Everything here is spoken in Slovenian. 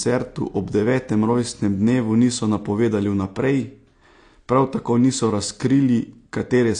koncertu ob devetem rojstnem dnevu niso napovedali vnaprej, prav tako niso razkrili, katere